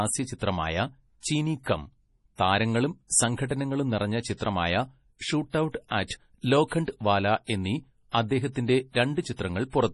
കാല്പനികഹാസ്യചിത്രമായ ചീനീ കം, താരങ്ങളും സംഘട്ടനങ്ങളും നിറഞ്ഞ ചിത്രമായ ഷൂട്ടൗട്ട് അറ്റ് ലോഖണ്ഡ് വാല എന്നീ അദ്ദേഹത്തിൻ്റെ രണ്ടു ചിത്രങ്ങൾ